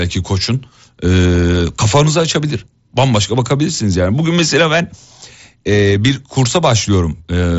belki koçun. E, kafanızı açabilir. Bambaşka bakabilirsiniz yani. Bugün mesela ben e, bir kursa başlıyorum e,